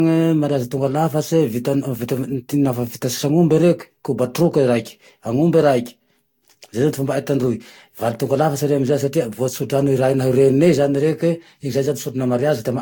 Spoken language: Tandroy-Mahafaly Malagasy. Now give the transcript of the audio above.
e, mariazy tonga lafatsy vata- vitan tinava vita sasa agnombe reke. Kobatroky e raiky, ombe raiky, zay zane ty fomba ay tandroy. Valy tonga lafatsy re amizay satria voa-tsodrano i ray naho renine zane reke. Zay zane ny solona mariazy ty